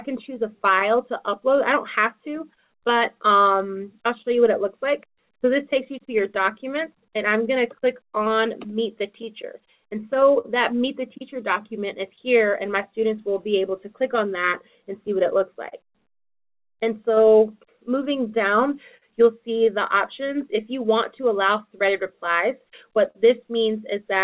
can choose a file to upload. I don't have to, but um, I'll show you what it looks like. So this takes you to your documents and I'm gonna click on Meet the Teacher. And so that Meet the Teacher document is here and my students will be able to click on that and see what it looks like. And so moving down, you'll see the options. If you want to allow threaded replies, what this means is